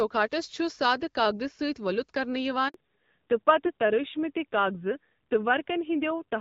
چوكھاٹس چھ سادٕ کاکدٕ سۭتۍ وۄلٗت كرنہٕ یوان تہٕ پتہٕ ترٲشمٕتہِ كاكزٕ تہٕ ورقن ہٕنٛدٮ۪و